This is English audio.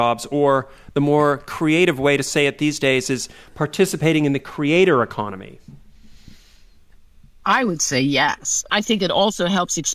jobs, or the more creative way to say it these days is participating in the creator economy? I would say yes. I think it also helps